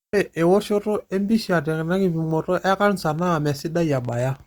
Ore ewoshoto empisha tenakipimoto e kansa naa mesidai abaya.